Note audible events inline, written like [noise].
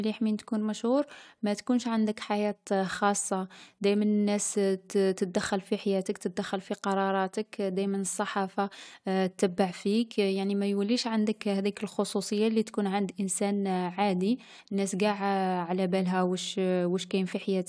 مليح من تكون مشهور ما تكونش عندك حياة خاصة دايما الناس تـ تدخل في حياتك، تدّخّل في قراراتك. دايما الصحافة تّبع فيك يعني ما يوليش عندك هاذيك الخصوصية لي تكون عند انسان عادي. الناس قاع [hesitation] علابالها واش كاين في حياتك،